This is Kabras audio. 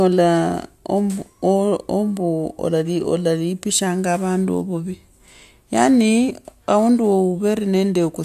onyelaa, oomba olalipishanga avandu ovavi yaani, awundi overe nende, aundi